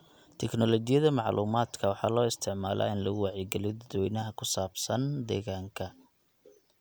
Tignoolajiyada macluumaadka waxaa loo isticmaalaa in lagu wacyigeliyo dadweynaha ku saabsan deegaanka.